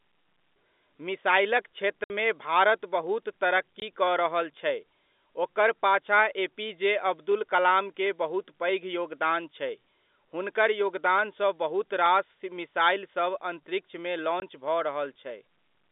मिसाइलक क्षेत्रमे भारत बहुत तरक्की कऽ रहल छै, ओकर पाछा एपीजे अब्दुल कलामकेँ बहुत पैघ योगदान छै, हुनकर योगदान सँ बहुत रास मिसाइलसभ अन्तरिक्षमे लॉन्च भऽ रहल छै।